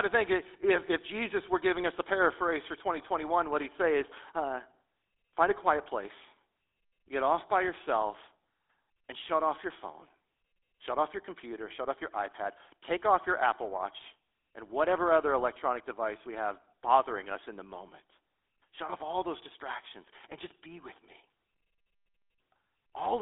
to think if, if Jesus were giving us the paraphrase for 2021, what he'd say is uh, find a quiet place, get off by yourself, and shut off your phone, shut off your computer, shut off your iPad, take off your Apple Watch, and whatever other electronic device we have bothering us in the moment. Shut off all those distractions and just be with me. All